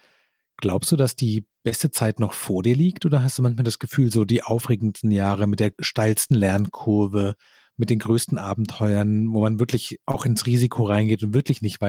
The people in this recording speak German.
Glaubst du, dass die beste Zeit noch vor dir liegt oder hast du manchmal das Gefühl, so die aufregendsten Jahre mit der steilsten Lernkurve, mit den größten Abenteuern, wo man wirklich auch ins Risiko reingeht und wirklich nicht